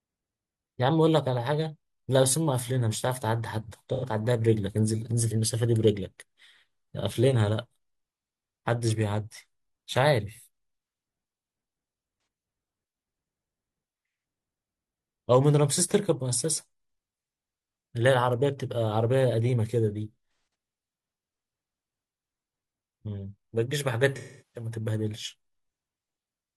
يا عم اقول لك على حاجة لا بس هم قافلينها مش هتعرف تعدي حتى لك عدها برجلك انزل انزل المسافة دي برجلك قافلينها لا محدش بيعدي مش عارف او من رمسيس تركب مؤسسة اللي هي العربية بتبقى عربية قديمة كده دي مم. ما تجيش بحاجات تتبهدلش